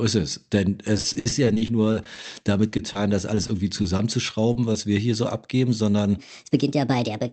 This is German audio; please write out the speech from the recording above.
ist es. Denn es ist ja nicht nur damit getan, das alles irgendwie zusammenzuschrauben, was wir hier so abgeben, sondern es beginnt ja bei der Be äh,